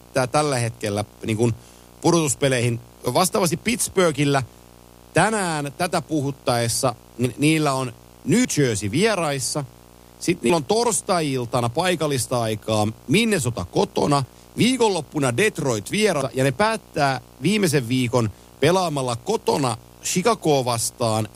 riittää tällä hetkellä niin kuin pudotuspeleihin. Vastaavasti Pittsburghillä tänään tätä puhuttaessa, niin niillä on New Jersey vieraissa. Sitten niillä on torstai-iltana paikallista aikaa Minnesota kotona Viikonloppuna Detroit vieraissa ja ne päättää viimeisen viikon pelaamalla kotona Chicago vastaan